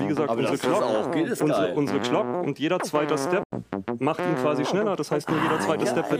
gesagt, aber unsere Clock. Auch, unsere, unsere, Clock und jeder zweite Step macht ihn quasi schneller. Das heißt, nur jeder zweite Geil. Step wird